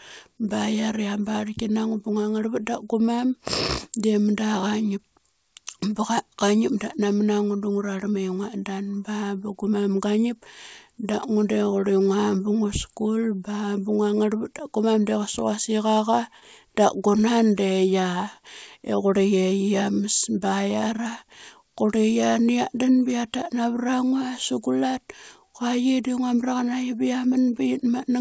baia ra yia ma barqi nangua bngua ngarvat da gumam de mda qanip bqa nip da namna ngua dungrarl me nguatdan. Ba buguman qainap da ngua de qrlingua bngu skul ba bngua ngnarl vat Da ngu mam de quasika qa da ngunan de yia i qrlie yiams ba yiara. Qrlie niat dan bia tatna vrangua sngulat, qua yie de qrli yie niatdan biatat navrangua sngulat. Qua yie de ngua mraquaqi biamn biat matna